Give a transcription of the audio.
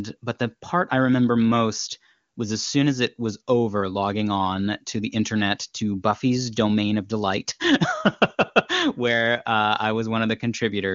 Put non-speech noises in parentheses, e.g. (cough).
but the part I remember most was as soon as it was over logging on to the internet to Buffy's Domain of Delight, (laughs) where uh, I was one of the contributors